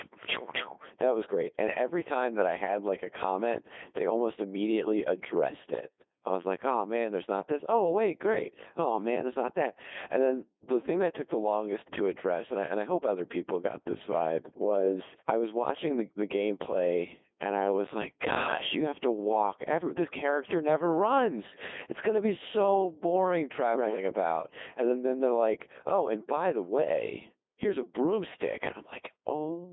That was great. And every time that I had like a comment, they almost immediately addressed it. I was like, oh man, there's not this. Oh, wait, great. Oh man, there's not that. And then the thing that took the longest to address, and I, and I hope other people got this vibe, was I was watching the, the gameplay and I was like, gosh, you have to walk. Every, this character never runs. It's going to be so boring traveling right. about. And then, then they're like, oh, and by the way, here's a broomstick. And I'm like, oh,